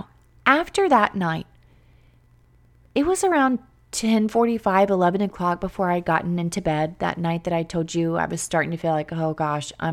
after that night, it was around 45 11 o'clock before I'd gotten into bed that night that I told you I was starting to feel like, oh gosh, I'm